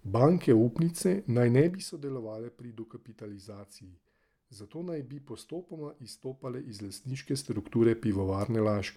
Banke upnice naj ne bi sodelovale pri dokapitalizaciji, zato naj bi postopoma izstopale iz lastniške strukture Pivovarne Laško.